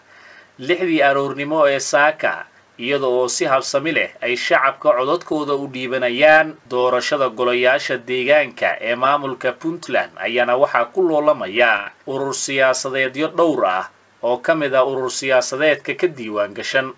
lixdii aroornimo ee saaka iyada oo si habsami leh ay shacabka codadkooda u dhiibanayaan doorashada golayaasha deegaanka ee maamulka puntland ayaana waxaa ku loolamaya urur siyaasadeedyo dhowr ah oo ka mid a urur siyaasadeedka ka diiwaangashan